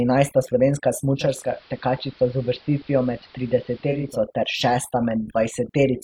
trinajsta slovenska smučarska tekačica z uvrstitvijo med trideseterico ter šesta med dvajseterico